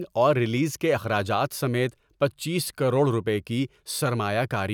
اور ریلیز کے اخراجات سمیت پنچیس کروڑ روپے کی سرمایہ کاری